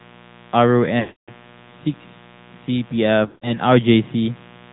R O M six C P F and R J C